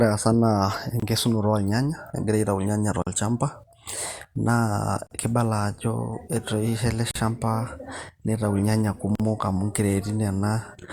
aasa naa enkesurote oornyanya egirai akesu tolchamba ,naa kibala ajo etuunishe eleshampa nitau irnyanya kumok amu nkereti kuna